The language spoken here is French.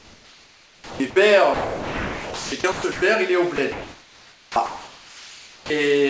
ni mes pères, euh, ni rien du tout, parce que j'ai qu'un seul père, il est au bled. Voilà.